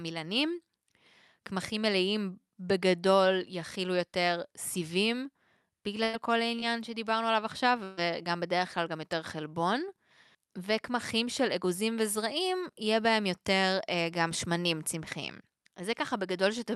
עמילנים. קמחים מלאים בגדול יכילו יותר סיבים, בגלל כל העניין שדיברנו עליו עכשיו, וגם בדרך כלל גם יותר חלבון. וקמחים של אגוזים וזרעים, יהיה בהם יותר אה, גם שמנים צמחיים. אז זה ככה בגדול שתבינו